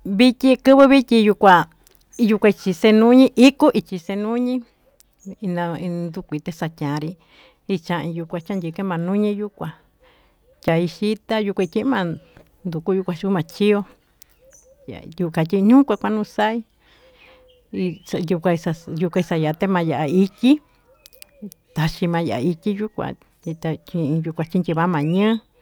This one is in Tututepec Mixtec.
Vityi k+v+ vityi yukua ichise nuñi iku ichise nuñi +na indukuite satyari icha'i chanyike ma nuñi yukua tyai xita tyi'i ma nduku su chio yu'u katyi ñukua kuanusai yukua yukua isayate ma ya'a ityi taxi ma yaya ityi yukua tyi'+n chintyiva ma ñ++